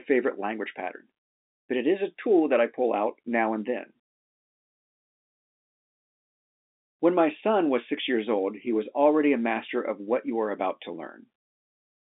favorite language pattern, but it is a tool that I pull out now and then. When my son was six years old, he was already a master of what you are about to learn.